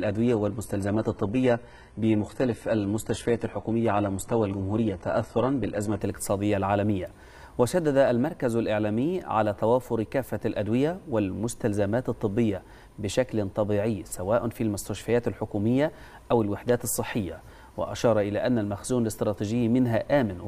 الأدوية والمستلزمات الطبية بمختلف المستشفيات الحكومية على مستوى الجمهورية تأثرا بالأزمة الاقتصادية العالمية وشدد المركز الإعلامي على توافر كافة الأدوية والمستلزمات الطبية بشكل طبيعي سواء في المستشفيات الحكومية أو الوحدات الصحية وأشار إلى أن المخزون الاستراتيجي منها آمن